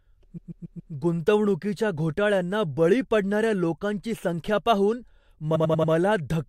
गुंतवणुकीच्या घोटाळ्यांना बळी पडणाऱ्या लोकांची संख्या पाहून मला